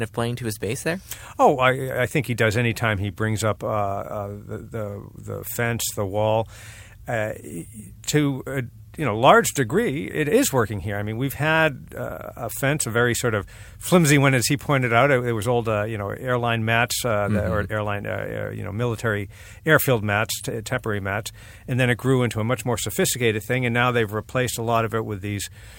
of playing to his base there? Oh, I, I think he does. Anytime he brings up uh, uh, the, the, the fence, the wall, uh, to uh, you know large degree it is working here. I mean, we've had uh, a fence, a very sort of flimsy one, as he pointed out. It, it was old, uh, you know, airline mats uh, mm-hmm. or airline, uh, you know, military airfield mats, t- temporary mats, and then it grew into a much more sophisticated thing. And now they've replaced a lot of it with these,